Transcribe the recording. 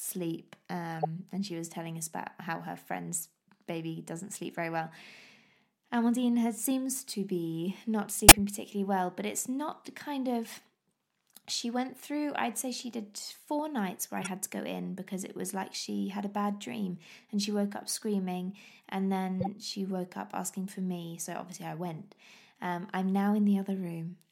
sleep, um, and she was telling us about how her friend's baby doesn't sleep very well. Amandine has, seems to be not sleeping particularly well, but it's not the kind of she went through, I'd say she did four nights where I had to go in because it was like she had a bad dream and she woke up screaming and then she woke up asking for me. So obviously I went. Um, I'm now in the other room